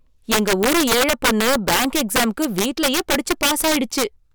எங்க ஊரு ஏழ பொண்ணு பேங்க் எக்ஸாம்க்கு வீட்லயே படிச்சு பாஸ் ஆயிடுச்சு.